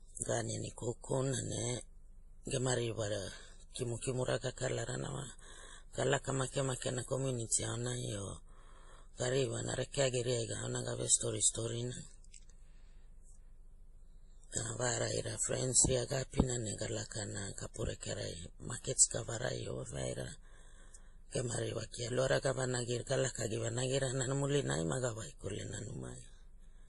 ga aniani koukou na ne geria ririwa na kimukimu ra ga kalarana wa ga laka mkemake na kominiti aonai or ga ririwana rekea geria ga aona avestori stori na va ara ira friends ria ga apina ne ga laka kapu rekerai maketi kavarai or e veaira gema ririwa kia luara ga vanai ga lakagi vanagi rana no ulinai raga waikule na numai.